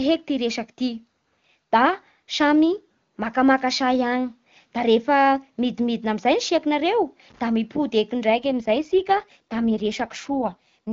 heky ty resaky ty, da samy makamaka say any Da rehefa midimidina amin'izay siakinareo da mimpody eto ndraiky amin'izay tsika da miresaky soa